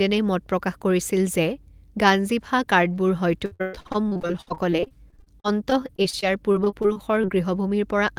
মত প্ৰকাশ কৰিছিল যে গাঞ্জিফা কাৰ্ডবোৰ হয়তো প্ৰথম মোগলসকলে অন্তঃএছিয়াৰ পূৰ্বপুৰুষৰ গৃহভূমিৰ পৰা